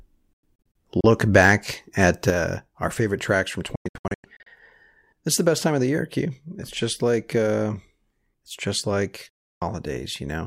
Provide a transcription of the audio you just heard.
look back at uh, our favorite tracks from 2020. It's the best time of the year, Q. It's just like. Uh, it's just like holidays, you know?